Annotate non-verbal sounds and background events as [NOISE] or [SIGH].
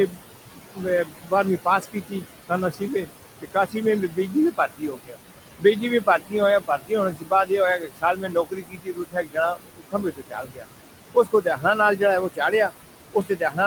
[HESITATION] باروی پاس کیتی، سن اکیاسی میں، سن بیاسی میں بجلی وچ بھرتی ہو گیاں، بجلی وچ بھرتی ہویاں تے بھرتی ہونے دے بعد اے ہویا کے ہیک سال میں اوتھے نوکری کیتی تے اتھے اک گاد رہ کھمبے تو چڑھ گیاں، اس نی دیکھنے نال میں چاڑھیا، اُس نی دیکھنے